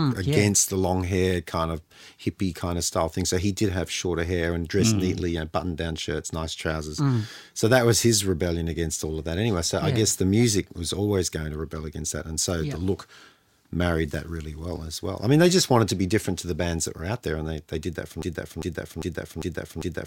mm, against yeah. the long hair kind of hippie kind of style thing. So he did have shorter hair and dressed mm. neatly, you know, button down shirts, nice trousers. Mm. So that was his rebellion against all of that. Anyway, so yeah. I guess the music was always going to rebel against that, and so the look married that really well as well. I mean, they just wanted to be different to the bands that were out there, and they, they did that from